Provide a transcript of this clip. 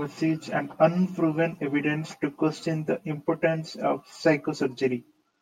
controversies and unproven evidence to question the importance of psychosurgery.